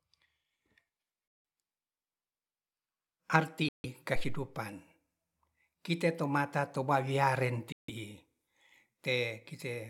Arti kehidupan kite to mata to mawiaren ti'i te kite